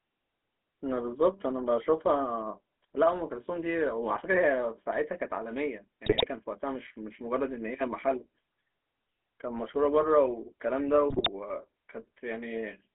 انا بالظبط انا بشوفها لا ام كلثوم دي وعلى فكره هي في ساعتها كانت عالميه يعني هي كان في وقتها مش مش مجرد ان هي محل كان مشهوره بره والكلام ده وكانت يعني